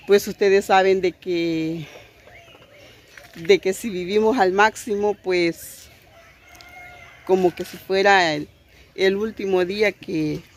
Pues ustedes saben de que, de que si vivimos al máximo, pues como que si fuera el, último día que